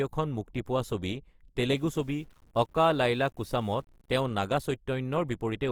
দ্বিতীয়খন মুক্তি পোৱা ছবি, তেলেগু ছবি ‘অকা লাইলা কোছাম’ত, তেওঁ নাগা চৈতন্যৰ বিপৰীতে